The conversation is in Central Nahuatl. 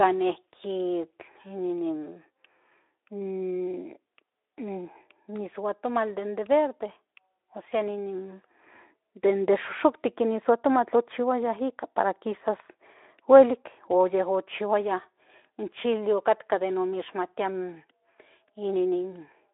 nin ni ishuatomatl den de vrede ósea nin dende shushuktik in ishuatomatl onikchihuaya nika para kisas huelik oyeyikchihuaya in chili otkatka den okishmatia in